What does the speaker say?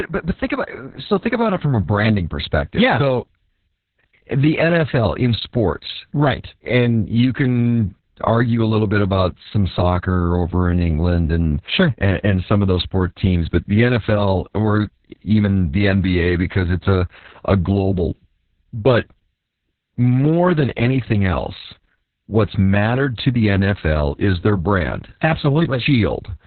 but but think about so think about it from a branding perspective. Yeah. So the NFL in sports, right? And you can argue a little bit about some soccer over in England and sure and, and some of those sport teams, but the NFL or even the NBA because it's a a global. But more than anything else, what's mattered to the NFL is their brand. Absolutely. The shield